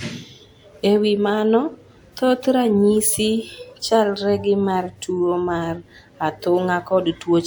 E wi mano, thoth ranyisi chalre gi mar tuwo mar athung'a kod tuoche